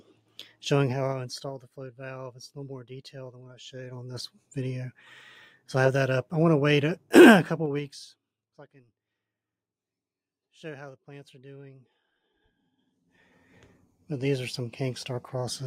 showing how I installed the float valve. It's a little more detail than what I showed on this video. So I have that up. I want to wait a, a couple weeks so I can show how the plants are doing. But these are some Kankstar crosses.